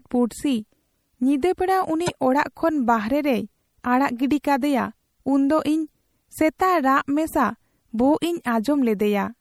ᱯᱩᱲᱥᱤ ᱧᱤᱫᱟᱹ ᱵᱮᱲᱟ ᱩᱱᱤ ᱚᱲᱟᱜ ᱠᱷᱚᱱ ᱵᱟᱨᱦᱮᱨᱮᱭ ᱟᱲᱟᱜ ᱜᱤᱰᱤ ᱠᱟᱫᱮᱭᱟ ᱩᱱᱫᱚ ᱤᱧ ᱥᱮᱛᱟ ᱨᱟᱜ ᱢᱮᱥᱟ ᱵᱷᱳᱜ ᱤᱧ ᱟᱸᱡᱚᱢ ᱞᱮᱫᱮᱭᱟ ᱾